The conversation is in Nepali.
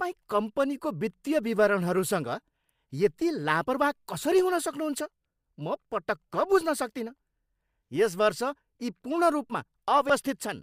कम्पनीको वित्तीय विवरणहरूसँग यति लापर्बाह कसरी हुन सक्नुहुन्छ, म पटक्क बुझ्न सक्तिनँ। यस वर्ष यी पूर्ण रूपमा अव्यवस्थित छन्।